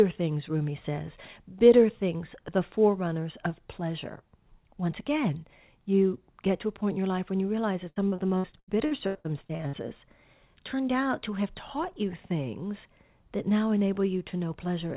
things, Rumi says, bitter things, the forerunners of pleasure. Once again, you get to a point in your life when you realize that some of the most bitter circumstances turned out to have taught you things that now enable you to know pleasure